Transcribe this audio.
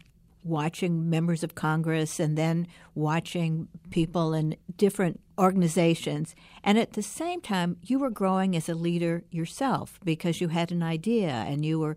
watching members of Congress and then watching people in different organizations. And at the same time, you were growing as a leader yourself because you had an idea and you were